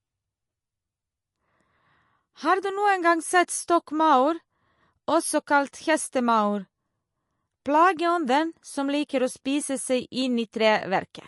Har du noen gang sett stokkmaur, også kalt hestemaur, plageånden som liker å spise seg inn i treverket?